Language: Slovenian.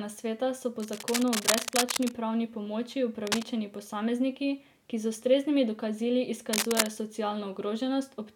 nasveta so po zakonu o brezplačni pravni pomoči upravičeni posamezniki, ki z ustreznimi dokazili izkazujejo socialno ogroženost, ob